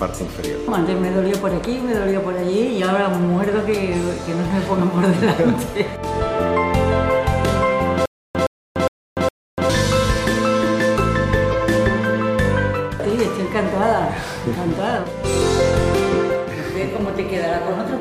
parte inferior. Antes me dolió por aquí, me dolió por allí y ahora muerdo que, no se me pongan por delante. sí, estoy encantada, encantada. No sé cómo te quedará con otro,